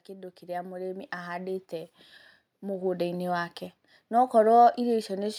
kĩndũ kĩria mũrĩmi ahandĩte mugunda-inĩ wake. No okorwo irio icio